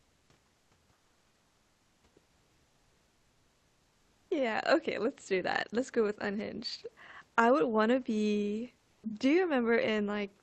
Yeah, okay, let's do that. Let's go with unhinged. I would want to be. Do you remember in like